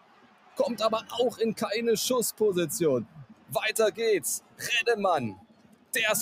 kommt aber auch in keine Schussposition. Weiter geht's. Redemann.